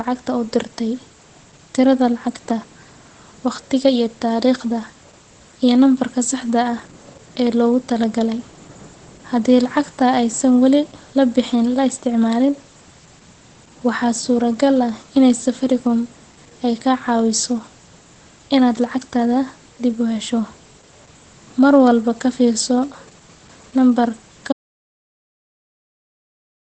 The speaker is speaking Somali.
lacagta u dirtay, tirada lacagta, waqtiga iyo taariikhda, iyo nambarka saxda ahaa ee loogu talagalay. Haddii lacagta aysan wali la bixin la isticmaalin, waxaa suuragal ah in Safaricom ay kaa caawiso inaad lacagtaada dib u hesho. Mar walba ka fiirso nambarka si